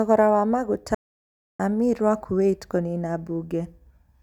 Thogora wa maguta. Amir wa Kuwait kunina mbunge